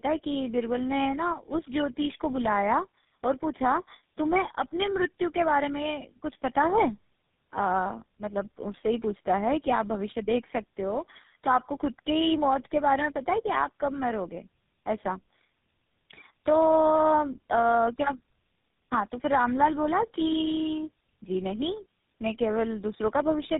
है कि बिरबल ने ना उस ज्योतिष को बुलाया और पूछा तुम्हें अपने मृत्यु के बारे में कुछ पता है आ, मतलब उससे ही पूछता है कि आप भविष्य देख सकते हो तो आपको खुद के ही मौत के बारे में पता है कि आप कब मरोगे ऐसा तो आ, क्या हाँ तो फिर रामलाल बोला कि जी नहीं मैं केवल दूसरों का भविष्य